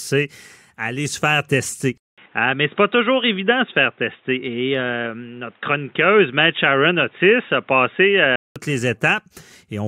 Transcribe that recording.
sait aller se faire tester. Euh, mais mais n'est pas toujours évident de se faire tester. Et euh, notre chroniqueuse, Matt Sharon Otis, a passé euh, toutes les étapes. Et on